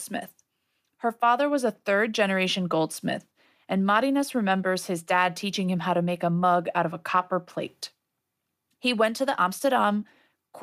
goldsmith. Her father was a third generation goldsmith and Marinus remembers his dad teaching him how to make a mug out of a copper plate. He went to the Amsterdam